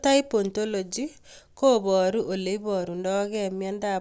ontology koparu ole iparug'ei miondop